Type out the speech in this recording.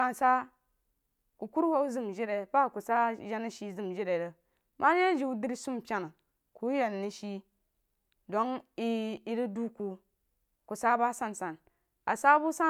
kah sah kukuru whou zam jiri ba ku sah jana a she zam jiri ríg ma de juí dri-sumpyena ku yí ya mríg shíí dəng. Ye rig du ku ku sah ba sansan a sah bu san